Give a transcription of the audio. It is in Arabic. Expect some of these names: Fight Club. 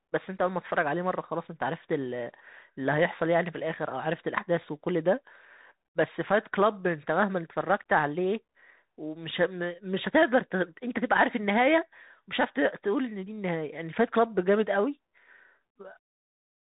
بس انت اول ما تتفرج عليه مره خلاص انت عرفت ال- اللي هيحصل يعني في الاخر او عرفت الاحداث وكل ده بس فايت كلاب انت مهما اتفرجت عليه ومش م- مش هتقدر ت... انت تبقى عارف النهايه مش عارف ت- تقول ان دي النهايه يعني فايت كلاب جامد قوي